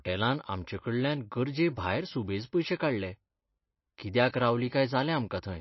हॉटेलान आमचे कडल्यान गरजेभायर सुबेज पयशे काडले, कित्याक रावलीं काय जालें आमकां थंय.